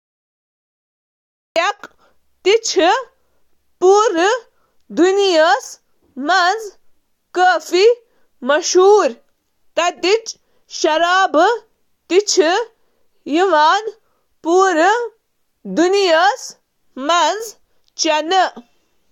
مشہوٗر عنصر -